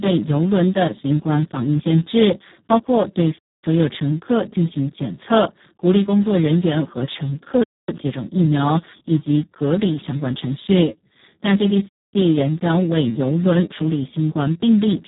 对游轮的新冠防疫限制，包括对所有乘客进行检测，鼓励工作人员和乘客接种疫苗，以及隔离相关程序。但 CDC 仍将为游轮处理新冠病例